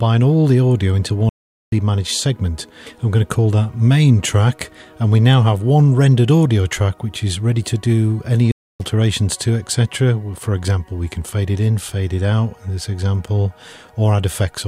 all the audio into one managed segment. I'm going to call that main track and we now have one rendered audio track which is ready to do any alterations to etc. For example we can fade it in, fade it out in this example or add effects